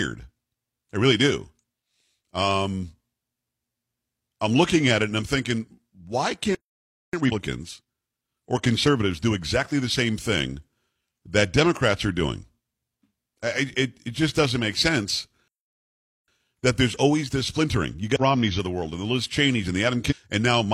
weird. I really do. Um, I'm looking at it and I'm thinking, why can't Republicans or conservatives do exactly the same thing that Democrats are doing? It, it, it just doesn't make sense that there's always this splintering. You got Romneys of the world and the Liz Cheneys and the Adam and now